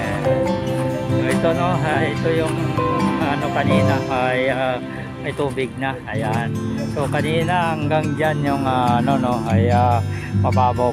So, ito no, ito yung ano kanina ay uh, may tubig na. Ayan. So kanina hanggang diyan yung uh, ano no ay uh, mababaw